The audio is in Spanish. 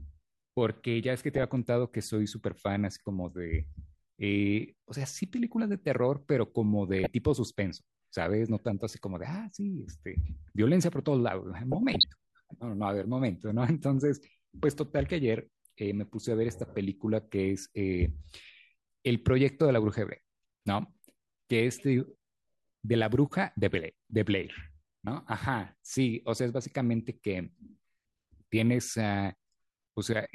porque ya es que te había contado que soy súper fan así como de, eh, o sea, sí películas de terror, pero como de tipo suspenso, ¿sabes? No tanto así como de, ah, sí, este, violencia por todos lados. Momento. No, no, no, a ver, momento, ¿no? Entonces, pues total que ayer eh, me puse a ver esta película que es eh, El proyecto de la bruja Hebrea, ¿no? Que este, de la bruja de, Bla- de Blair, ¿no? Ajá, sí, o sea, es básicamente que tienes, ah, o sea,